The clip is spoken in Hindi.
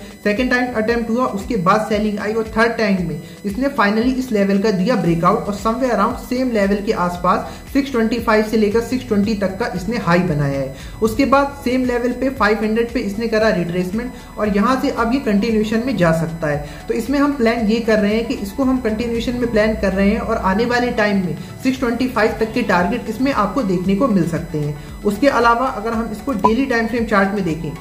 सेकंड टाइम अटेम्प्ट हुआ उसके बाद सेलिंग आई और थर्ड टाइम में इसने फाइनली इस लेवल का दिया ब्रेकआउट और somewhere around same level level के आसपास 625 से लेकर 620 तक का इसने हाई बनाया है उसके बाद सेम लेवल पे 500 पे इसने करा रिट्रेसमेंट और यहाँ से अब ये कंटिन्यूशन में जा सकता है तो इसमें हम प्लान ये कर रहे हैं कि इसको हम कंटिन्यूशन में प्लान कर रहे हैं और आने वाले टाइम में 625 तक के टारगेट इसमें आपको देखने को मिल सकते हैं उसके अलावा अगर हम इसको डेली टाइम फ्रेम चार्ट में देखें